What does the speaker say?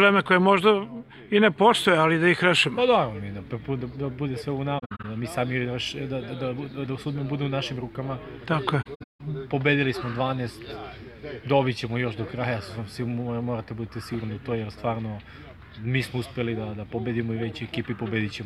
dileme koje možda i ne postoje, ali da ih rešimo. Pa da, mi, da, da, da bude sve u nama, da mi sami da, da, da, da, da sudbina bude u našim rukama. Tako je. Pobedili smo 12, dobit ćemo još do kraja, svi morate budete sigurni u to, jer stvarno mi smo uspeli da, da pobedimo i veće ekipe, pobedit ćemo